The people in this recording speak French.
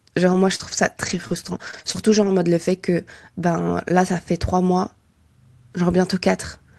Genre, moi, je trouve ça très frustrant. Surtout, genre, en mode le fait que, ben, là, ça fait trois mois, genre bientôt quatre,